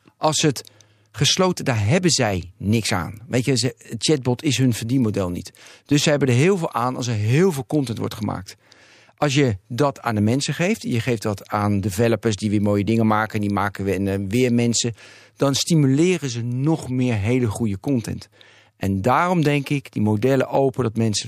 Als het gesloten, daar hebben zij niks aan. Weet je, ze, chatbot is hun verdienmodel niet. Dus ze hebben er heel veel aan als er heel veel content wordt gemaakt. Als je dat aan de mensen geeft, je geeft dat aan developers die weer mooie dingen maken, die maken eh, weer mensen, dan stimuleren ze nog meer hele goede content. En daarom denk ik die modellen open, dat mensen